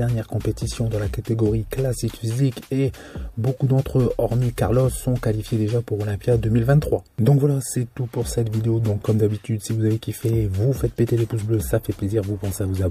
dernières compétitions dans la catégorie classique physique et beaucoup d'entre eux, hormis Carlos, sont qualifiés déjà pour Olympia 2023. Donc voilà, c'est tout pour cette vidéo. Donc comme d'habitude, si vous avez kiffé, vous faites péter les pouces bleus, ça fait plaisir. Vous pensez à vous